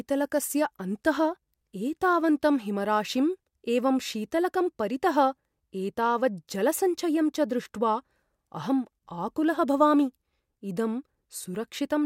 शीतलकस्य अन्तः एतावन्तं हिमराशिम् एवं शीतलकं परितः एतावज्जलसञ्चयं च दृष्ट्वा अहम् आकुलः भवामि; इदं सुरक्षितं